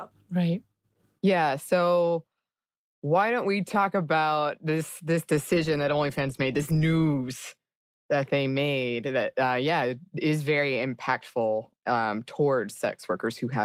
Right. Yeah. So why don't we talk about this this decision that OnlyFans made, this news that they made that uh, yeah is very impactful um, towards sex workers who have